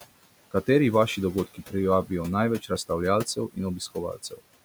Kateri vaši dogodki privabijo največ razstavljalcev in obiskovalcev?